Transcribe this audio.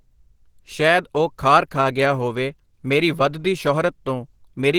ਸ਼ੈਦ ਉਹ ਖਾਰ ਖਾ ਗਿਆ ਹੋਵੇ ਮੇਰੀ ਵਧਦੀ ਸ਼ੁਹਰਤ ਤੋਂ, ਮੇਰੀ